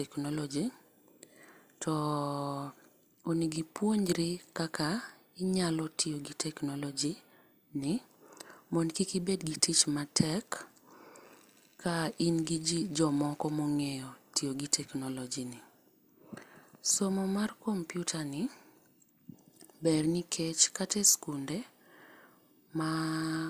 teknoloji to onego ipuonjri kaka inyalo tiyo gi teknoloji gi mondo kik ibed gi tich matek ka in gi ji jok moko ma ongeyo tiyo gi teknoloji no. Somo mar kompyuta ni ber nikech kata e sikunde ma